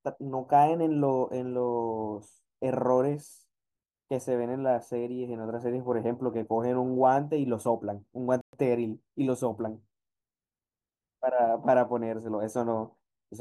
ta- no caen en lo, en los errores que se ven en las series, en otras series, por ejemplo, que cogen un guante y lo soplan, un guante estéril y lo soplan para, para ponérselo. Eso no, eso